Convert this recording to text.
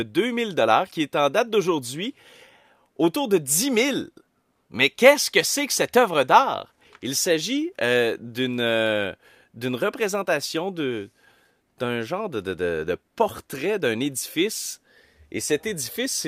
2000 dollars, qui est en date d'aujourd'hui autour de 10 000. Mais qu'est-ce que c'est que cette œuvre d'art? Il s'agit euh, d'une, euh, d'une représentation de, d'un genre de, portrait d'un édifice. Et cet édifice, c'est